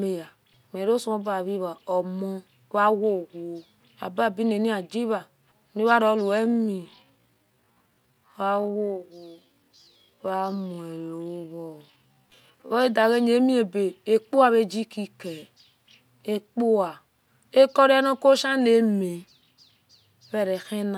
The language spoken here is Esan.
merusebua vera omo we wowa aba bi nini agivo uwarowen wa wowo wamuo vo weidiagi amise puatagikikena apuakia nikuhinime grehina